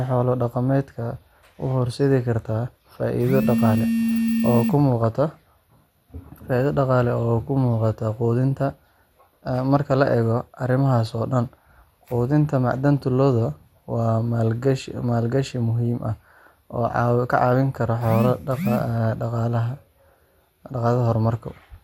xoolo-dhaqatada u horseedi kartaa faa’iido dhaqaale oo muuqata. Marka la eego arrimahaas oo dhan, quudinta macdanta lo’da waa maalgashi muhiim ah oo ka caawin kara xoolo-dhaqatada horumar waara